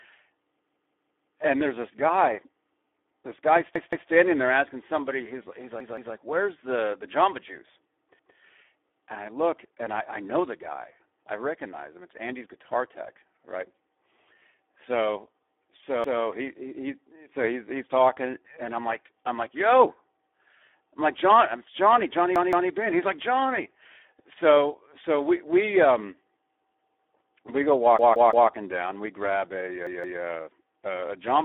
and there's this guy, this guy standing there asking somebody. He's he's like, "Where's the the Jamba Juice?" And I look, and I I know the guy. I recognize him. It's Andy's guitar tech, right? So so he he's so he's he's talking and I'm like I'm like yo I'm like John it's Johnny Johnny Ben he's like Johnny so so we we um we go walking down we grab a uh, a Jamba